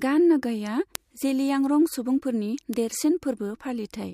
गान नगईआ जेलियांरं सुबुंफोरनि देरसिन फोरबो फालिथाइ।